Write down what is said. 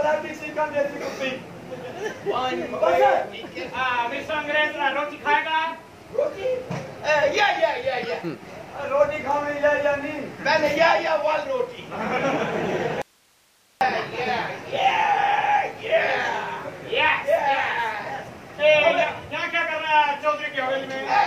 کھاؤ یا یا نہیں میں نے یا یا وال روٹی